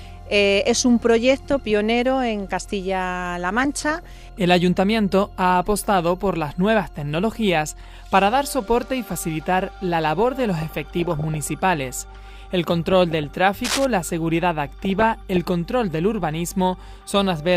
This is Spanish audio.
Eh, es un proyecto pionero en Castilla-La Mancha. El ayuntamiento ha apostado por las nuevas tecnologías para dar soporte y facilitar la labor de los efectivos municipales. El control del tráfico, la seguridad activa, el control del urbanismo, zonas